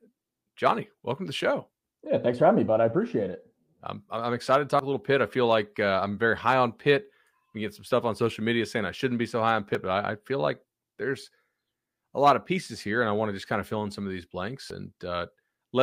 Johnny, welcome to the show. Yeah, thanks for having me, bud. I appreciate it. I'm, I'm excited to talk a little Pitt. I feel like uh, I'm very high on Pitt. We get some stuff on social media saying I shouldn't be so high on Pitt, but I, I feel like there's – a lot of pieces here, and I want to just kind of fill in some of these blanks. And uh,